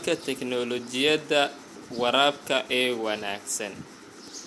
tignoolajiyada waraabka ee wanaagsan.